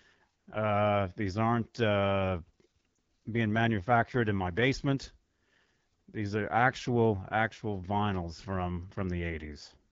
Uh, these aren't uh, being manufactured in my basement. These are actual actual vinyls from from the 80s